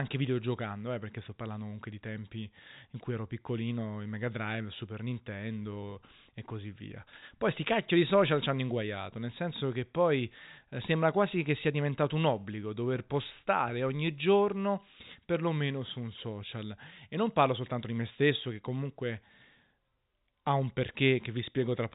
anche videogiocando, eh, perché sto parlando comunque di tempi in cui ero piccolino, in Mega Drive, Super Nintendo e così via. Poi sti cacchio di social ci hanno inguaiato, nel senso che poi eh, sembra quasi che sia diventato un obbligo dover postare ogni giorno perlomeno su un social. E non parlo soltanto di me stesso, che comunque ha un perché che vi spiego tra